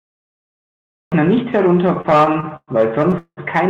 Rechner nicht herunterfahren, weil sonst keine